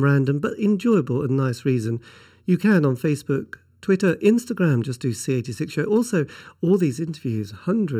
random but enjoyable and nice reason, you can on Facebook Twitter, Instagram, just do C86 Show. Also, all these interviews, hundreds,